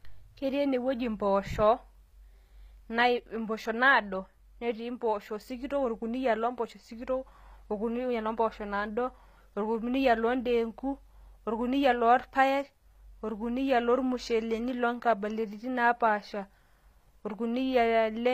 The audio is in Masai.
Ketii enewueji impoosho ,impoosho naado netii impoosho sikitok ,orkuniyia loompoosho sikitok orkuniayia loompoosho naado orkuniyia loo ndeenku orkuniyia loorpaek orkuniyia loormusheleni loonkabilaritin naapasha orkuniyia